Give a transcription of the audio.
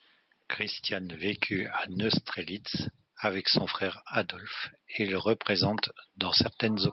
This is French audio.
Christiane vécu à Neustrelitz avec son frère Adolphe et le représente dans certaines